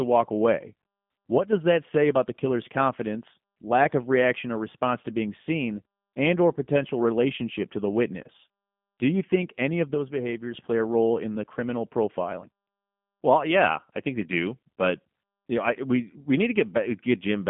to walk away. What does that say about the killer's confidence, lack of reaction or response to being seen, and or potential relationship to the witness? Do you think any of those behaviors play a role in the criminal profiling? Well, yeah, I think they do, but you know, I, we we need to get ba- get Jim